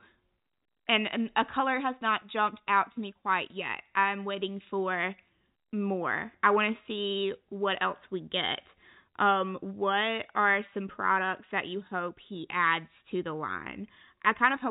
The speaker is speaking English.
and, and a color has not jumped out to me quite yet. I'm waiting for more. I want to see what else we get um, what are some products that you hope he adds to the line? I kind of hope